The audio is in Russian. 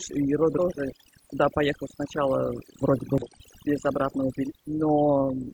и Роберт тоже туда поехал сначала вроде бы без обратного но